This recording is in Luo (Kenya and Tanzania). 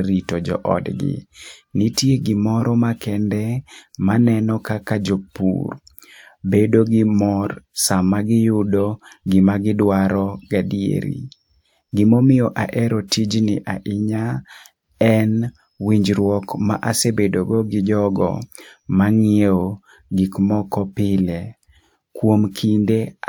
rito joodgi. Nitie gimoro makende maneno kaka jopur bedo gi mor sama giyudo gima gidwaro gadieri. Gimomiyo ahero tijni ahinya en winjruok ma asebedo go gi jogo mang'iewo gik moko pile. Kuom kinde,